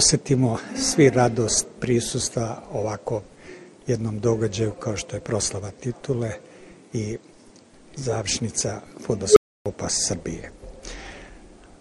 osjetimo svi radost prisusta ovako jednom događaju kao što je proslava titule i završnica Fudbalskog kluba Srbije.